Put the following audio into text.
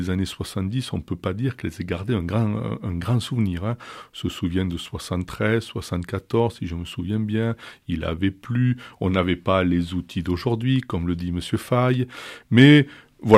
les années 70, on peut pas dire qu'elles aient gardé un grand, un, grand souvenir. Hein. On se souvient de 73, 74, si je me souviens bien. Il avait plu, on n'avait pas les outils d'aujourd'hui, comme le dit M. Faye. Mais